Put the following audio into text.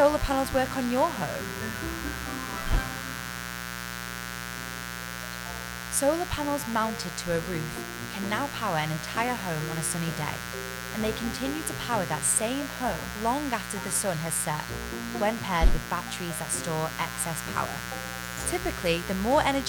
solar panels work on your home? Solar panels mounted to a roof can now power an entire home on a sunny day, and they continue to power that same home long after the sun has set, when paired with batteries that store excess power. Typically, the more energy